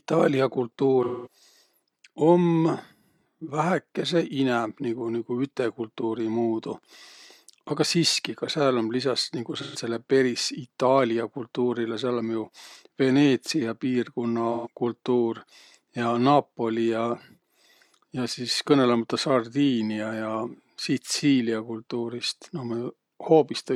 Itaalia kultuur um vähäkese inämb nigu nigu üte kultuuri muudu, aga siski, ka sääl um lisas nigu sääntsele peris itaalia kultuurilõ sääl um jo Veneetsiä piirkunna kultuur ja Napoli ja kõnõlõmaldaq Sardiinia ja Sitsiilia kultuurist – nuuq ummaq jo hoobis